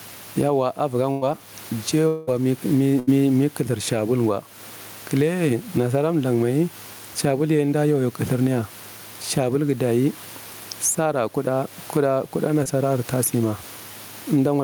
Yauwa ava ofan gwa jar me me rlhura shabal gwa, kuleye fasara thguls amoi shabulye umda yaū yaū kthume ya, shabul ghi daye sara kude nasara aretha sima umda mur